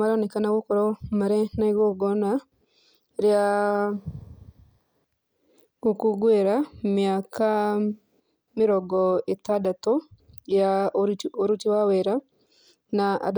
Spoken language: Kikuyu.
maroneka gũkorwo mena igongona rĩa gũkũngũĩra maĩka mĩrongo ĩtandatũ ya ũruti wa wĩra na andũ